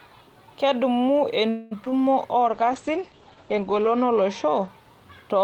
Kedumu entumoto oolkasin engolon olosho